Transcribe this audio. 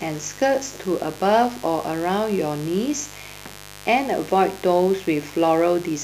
or skirts to above or around your knees and avoid those with floral